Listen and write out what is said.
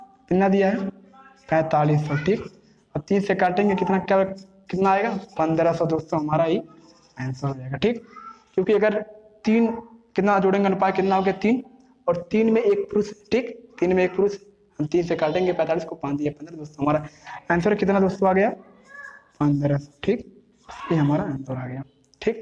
कितना दिया है पैंतालीस सौ ठीक और तीस से काटेंगे कितना क्या कितना आएगा पंद्रह सौ दोस्तों हमारा ही आंसर हो जाएगा ठीक क्योंकि अगर तीन कितना जोड़ेंगे अनुपात कितना हो गया तीन और तीन में एक पुरुष ठीक तीन में एक पुरुष हम तीन से काटेंगे पैंतालीस को पाँच दिया पंद्रह दोस्तों हमारा आंसर कितना दोस्तों आ गया पंद्रह सौ ठीक ये हमारा आंसर आ गया ठीक